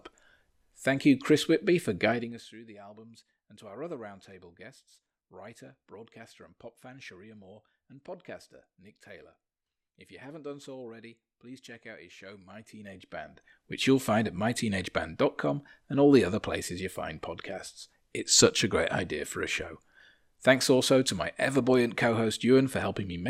Thank you, Chris Whitby, for guiding us through the albums, and to our other roundtable guests writer, broadcaster, and pop fan Cheri Amour, and podcaster Nick Taylor. If you haven't done so already, please check out his show My Teenage Band, which you'll find at myteenageband.com and all the other places you find podcasts. It's such a great idea for a show. Thanks also to my ever buoyant co host Ewan for helping me make